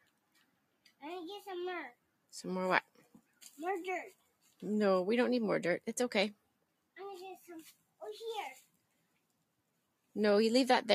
I need get some more. Some more what? More dirt. No, we don't need more dirt. It's okay. I'm going to get some. over here. No, you leave that